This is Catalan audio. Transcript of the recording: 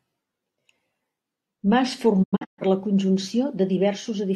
Mas format per la conjunció de diversos